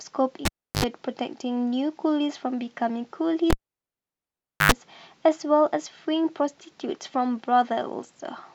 scope included protecting new coolies from becoming coolie as well as freeing prostitutes from brothels